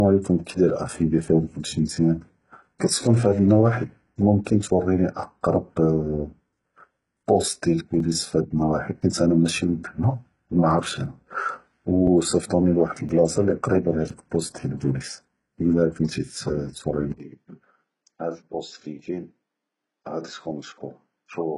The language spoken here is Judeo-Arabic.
עליכום, קיידאיר אחי בכיר כולשי מזיאן כתסכן פי האד נוואחאי, מומקין תוריני אקרב בوسط דיאל פוליס פי האד נוואחאי חית אנה מאשי מן כאן ומא עראף כאן, וסיפטוני לחד פלאסה לי קריבה להאד בوسط דיאל פוליס. אלא كنتי ת תאטוריני להאד בوسط פין כאין, ראדי תכון מושקור, שוקרא